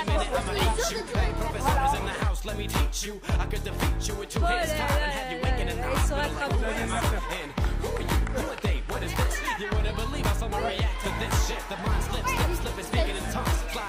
Let me teach you. I could defeat you with two hands and have you the who are you? Who are they? What is this? You wouldn't believe how someone react to this shit. The mind slips, slips, slips.